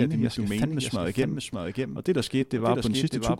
her det er mit domæne, jeg skal fandme smadre igennem. Og det der skete, det var